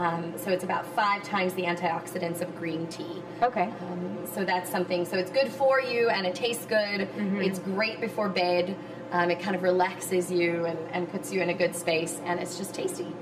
Um, so it's about five times the antioxidants of green tea. Okay. Um, so that's something. So it's good for you and it tastes good. Mm -hmm. It's great before bed. Um, it kind of relaxes you and, and puts you in a good space, and it's just tasty.